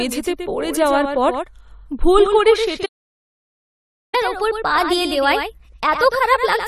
মেঝেতে পড়ে যাওয়ার পর ভুল করে সেটার ওপর পা দিয়ে দেওয়ায় এত খারাপ লাগছিল